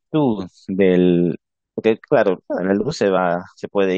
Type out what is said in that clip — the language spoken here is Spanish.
magnitud del, porque claro, la luz se va, se puede